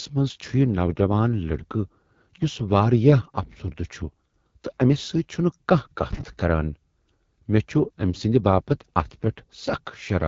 منٛز چھٗ یہ نوجوان لڑکہٕ یٗس واریاہ افسردہ چھٗ تہٕ أمس سۭتۍ چھٗنہٕ کانٛہہ کتھ کران۔ مےٚ چھٗ امۍ سندِ باپت اتھ پیٹھ سخ